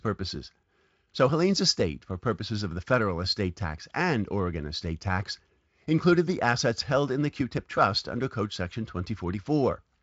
purposes. So Helene's estate, for purposes of the federal estate tax and Oregon estate tax, included the assets held in the QTIP Trust under Code Section 2044.